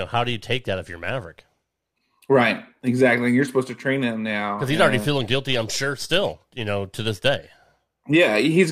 know, how do you take that if you're Maverick? Right. Exactly. You're supposed to train him now. Because he's and, already feeling guilty, I'm sure, still, you know, to this day. Yeah, he's